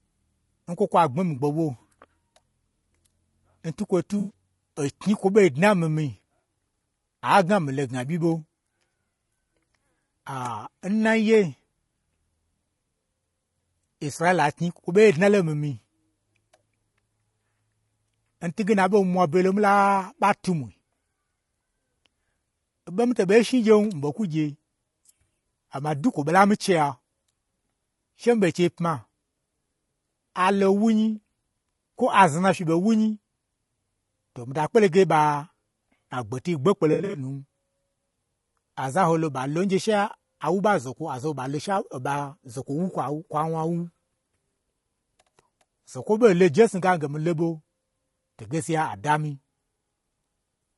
n kwo kwa gbmi n mii gbo ɓwo n twukwo tlai, oaknyi ɓo nkwo ɓo dna nmii mii, agna milo gnaɓyi ɓo aaa n naye, israila knyi kwo ɓoye dnalo nmii mii, n twuge na aɓo mwabegyelo n mila ɓa twu mwui, oɓo nmii to ɓei shni gyen, mii ɓo kwo gye, amma dwu kwo ɓo lami cheya, she mii ɓei she pma, alo nwu nyi lawo aznazna fyi ɓo n wu nyi, to mita kpeloge ɓa ɓa nna gbetwui gbe kpe lo lo nu, azaho lo ɓalo n gye shawo ɓa zakwo wu kwa wna n wu. Zokwo ɓei lo njesnu ge milo ɓo, to gaskiya a damii,